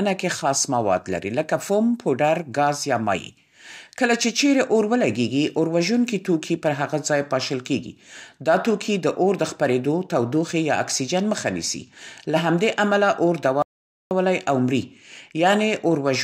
کې خاص مواد لري، لکه فوم، پودر، ګاز یا مایع. کله چې چېرې اور ولګېږي، اور وژونکي توکي پر هغه ځای پاشل کېږي. دا توکي د اور د خپرېدو، تودوخې یا اکسیجن مخه نیسي. له همدې امله اور دوام کولی او مري. یعنې اور